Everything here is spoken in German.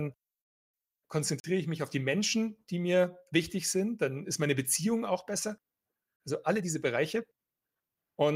dann konzentriere ich mich auf die Menschen, die mir wichtig sind, dann ist meine Beziehung auch besser. Also alle diese Bereiche